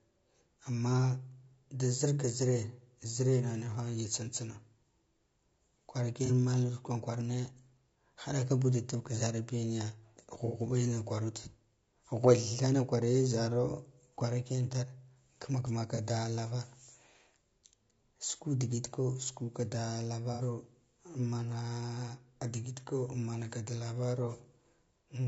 amma da zirka zire zire ina niha ye tsintsin tsina kwara kiyan ma kwaran kwarane haɗaka buda tum ka zarabi niba ghubghubeni kwarub ghivil ɗana kwara zaro kwara kigan itar kama kama ba lavar shuku digid ko shukwa da lavar anma adigid ko ammana a digid ko amma ka da lavaro